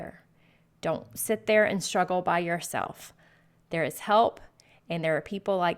there don't sit there and struggle by yourself there is help and there are people like